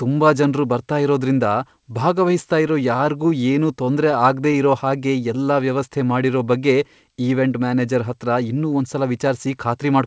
ತುಂಬಾ ಜನ್ರು ಬರ್ತಾ ಇರೋದ್ರಿಂದ, ಭಾಗವಹಿಸ್ತಾ ಇರೋ ಯಾರ್ಗೂ ಏನೂ ತೊಂದ್ರೆ ಆಗ್ದೇ ಇರೋ ಹಾಗೆ ಎಲ್ಲ ವ್ಯವಸ್ಥೆ ಮಾಡಿರೋ ಬಗ್ಗೆ ಇವೆಂಟ್ ಮ್ಯಾನೇಜರ್ ಹತ್ರ ಇನ್ನೂ ಒಂದ್ಸಲ ವಿಚಾರ್ಸಿ ಖಾತ್ರಿ